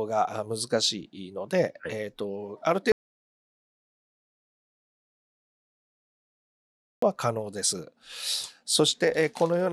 が難しいので、はい、えっ、ー、と、ある程は可能です。そして、えこのよう